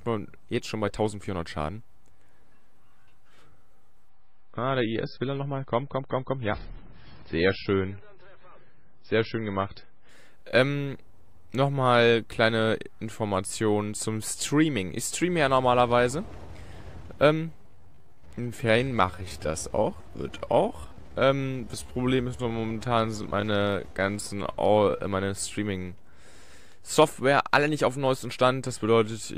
jetzt schon bei 1400 Schaden. Ah, der IS will er nochmal. Komm, komm, komm, komm. Ja. Sehr schön. Sehr schön gemacht. Ähm, nochmal kleine Informationen zum Streaming. Ich streame ja normalerweise. Ähm, in Ferien mache ich das auch, wird auch. Ähm, das Problem ist nur momentan sind meine ganzen äh, meine Streaming Software alle nicht auf dem neuesten Stand. Das bedeutet,